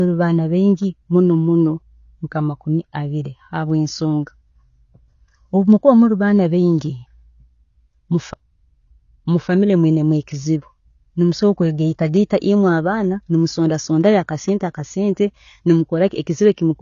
turi baana baingi muno muno muno, habwaaki, habwensonga, obu mukuba muri baana baingi mukatunga ekizibu, musobola kwegaita gaita imwe abaana mwesonda sondayo akasente akasobola kukoraki, kurola